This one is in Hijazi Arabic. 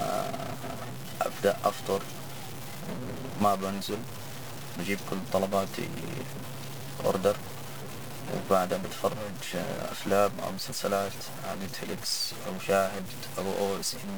أبدأ أفطر وما بنزل، بجيب كل طلباتي اوردر، وبعدها بتفرج أفلام أو مسلسلات على نتفليكس أو شاهد أو او اس إن